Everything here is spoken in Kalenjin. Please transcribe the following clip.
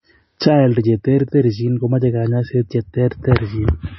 chILD cheterterchin ko mache kanyaiset che terterchin